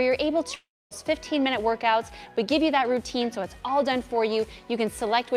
you're able to those 15 minute workouts. We give you that routine so it's all done for you. You can select